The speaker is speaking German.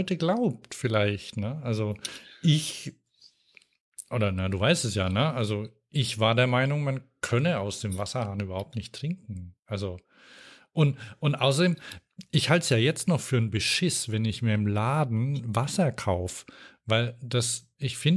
heute glaubt, vielleicht. Ne? Also, ich oder na, du weißt es ja, ne? Also ich war der Meinung, man könne aus dem Wasserhahn überhaupt nicht trinken. Also und, und außerdem, ich halte es ja jetzt noch für einen Beschiss, wenn ich mir im Laden Wasser kaufe, weil das, ich finde,